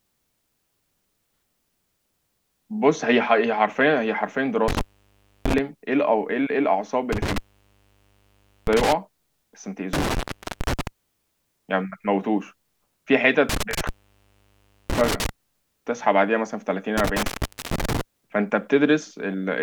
بص هي ح- هي حرفيا هي حرفيا دراسة بتتعلم ايه الأو- ايه ال- ايه الاعصاب اللي يقع بس ما تاذوش يعني ما تموتوش في حتت تصحى بعديها مثلا في 30 فانت بتدرس ال